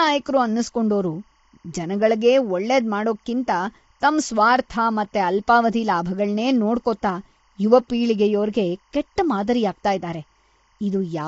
ಜನನಾಯಕ್ರು ಅನ್ಸ್‌ಕೊಂಡೋರು ಜನಗಳ್ಗೆ ಒಳ್ಳೇದ್‌ ಮಾಡೋಕ್ಕಿಂತ ತಮ್‌ ಸ್ವಾರ್ಥ ಮತ್ತೆ ಅಲ್ಪಾವಧಿ ಲಾಭಗಳ್ನೇ ನೋಡ್ಕೊತಾ ಯುವಪೀಳಿಗೆಯೋರ್ಗೆ ಕೆಟ್ಟ ಮಾದರಿಯಾಗ್ತಾ ಇದಾರೆ, ಇದು